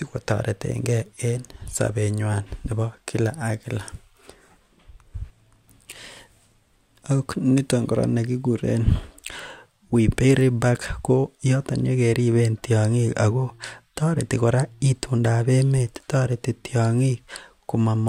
sikotoretenge en sobet nyuan nebo Kila ak Kila. Ak niton kora nekikuren Wiberi park ih yoton yekeriben tiang'ik Ako toreti kora itondab emeet, toreti tiang'ik komamong